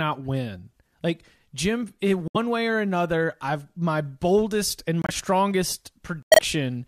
cannot win. Like, Jim, in one way or another, I've my boldest and my strongest prediction